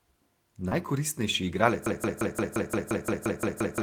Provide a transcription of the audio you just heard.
Najkoristnejši igralec